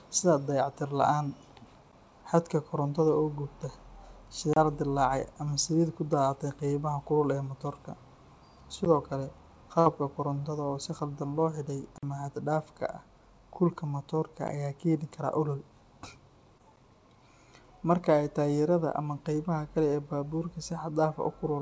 sida dayactir la’aan, xadhkaha korontada oo gubta, shidaal dillaacay, ama saliid ku daadatay qaybaha kulul ee matoorka. Sidoo kale, qalabka korontada oo si khaldan loo xidhay ama xad-dhaafka kulka matoorka ayaa keeni kara olol. Marka ay taayirada ama qaybaha kale ee baburka si xad-dhaaf ah u